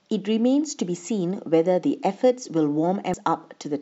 it remains to be seen whether the efforts will warm up to the